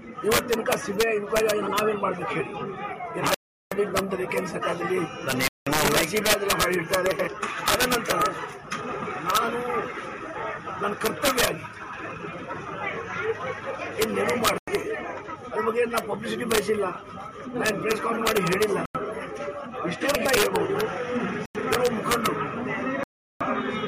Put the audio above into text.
ಇವತ್ತಿನಕ C B I enquiry ಆಗಿ ನಾವೇನು ಮಾಡಬೇಕು ಹೇಳಿ ಏನು ಹಾಡಿದ್ದು ನಮ್ಮದಲ್ಲಿ ಕೇಂದ್ರ ಸರ್ಕಾರದಲ್ಲಿ ಸಿ ಬಿ ಐದೆಲ್ಲ ಹಾಡಿರ್ತಾರೆ ಅದರ ನಂತರ ನಾನು ನನ್ನ ಕರ್ತವ್ಯ ಆಗಿ ಏನು ನೆನಪು ಮಾಡಿದೆ ಅದ್ರ ಬಗ್ಗೆ ನಾನು ಪಬ್ಲಿಸಿಟಿ ಬಯಸಿಲ್ಲ ನಾನು ಪ್ರೆಸ್ ಕಾಲ್ ಮಾಡಿ ಹೇಳಿಲ್ಲ ಇಷ್ಟೇ ನಾ ಈಗ ಹೇಳ್ಬೋದು ಕೆಲವು ಮುಖಂಡರು